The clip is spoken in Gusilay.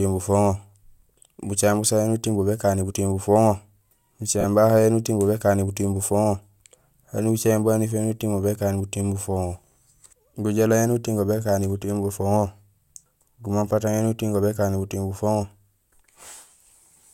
bufoŋo, bucaŋéén busa éni uting bo, bo békani butumi bufoŋo, bucaŋéén bahay éni uting bo, bo békani butumi bufoŋo, éni bucaŋéén baniif éni uting bo, bo békani butumi bufoŋo, gujééla éni uting go, go békani butumi bufoŋo, gumampatang éni uting go, go békani butumi bufoŋo